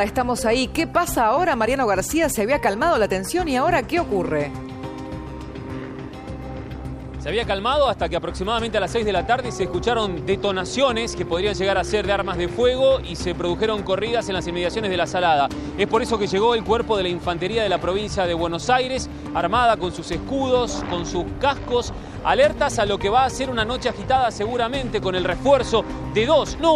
estamos ahí. ¿Qué pasa ahora? Mariano García se había calmado la tensión y ahora ¿qué ocurre? Se había calmado hasta que aproximadamente a las 6 de la tarde se escucharon detonaciones que podrían llegar a ser de armas de fuego y se produjeron corridas en las inmediaciones de la Salada. Es por eso que llegó el cuerpo de la Infantería de la provincia de Buenos Aires, armada con sus escudos, con sus cascos, alertas a lo que va a ser una noche agitada seguramente con el refuerzo de dos, no